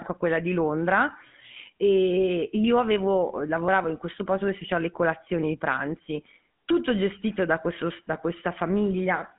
a quella di Londra. E io avevo, lavoravo in questo posto dove si facevano le colazioni e i pranzi tutto gestito da, questo, da questa famiglia